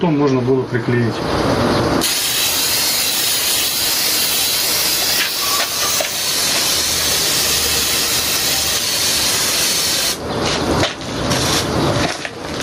можно было приклеить.